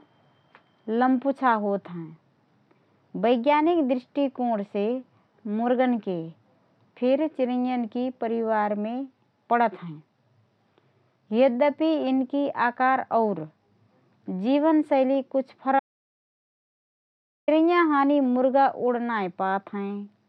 लम्पुछा होतहएँ । वैज्ञानिक दृष्टिकोणसे मुर्गनके फिर चिरैँयनकी परिवारमे पडत हए । यद्यपि यिनको आकार और जीवनशैली कुछ फरक चिरैँया हानी मुर्गा उड् नाएँ पात हएँ ।